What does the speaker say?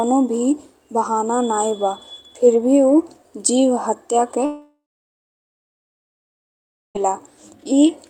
कवनो भी बनाने नाहीं बा। फिर भी ऊ जीवहत्या के लेला। ई